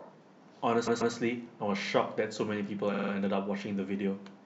honestly I was shocked that so many people ended up watching the video